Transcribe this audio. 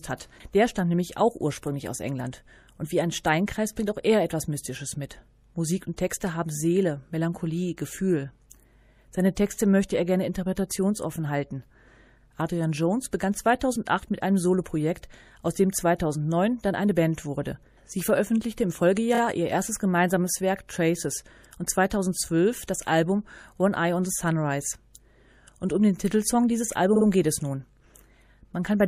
hat. Der stammt nämlich auch ursprünglich aus England. Und wie ein Steinkreis bringt auch er etwas Mystisches mit. Musik und Texte haben Seele, Melancholie, Gefühl. Seine Texte möchte er gerne interpretationsoffen halten – Adrian Jones begann 2008 mit einem Soloprojekt, aus dem 2009 dann eine Band wurde. Sie veröffentlichte im Folgejahr ihr erstes gemeinsames Werk Traces und 2012 das Album One Eye on the Sunrise. Und um den Titelsong dieses Albums geht es nun. Man kann bei